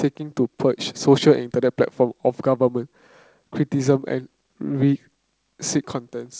seeking to purge social and internet platform of government criticism and